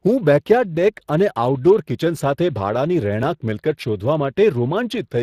હું backyard deck અને outdoor kitchen સાથે ભાડાની રહેણાંક મિલકત શોધવા માટે રોમાંચિત થઈ